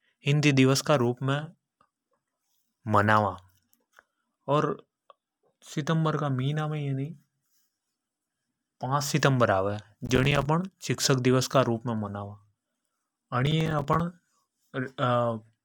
हिन्दी दिवस का रूप मे मनावा। अर पांच सितमबर है अपण शिक्षक दिवस का रूप मे मनावा। अणी अपण